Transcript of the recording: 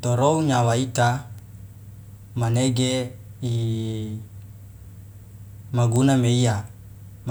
itorou nyawa ika manege imaguna meiya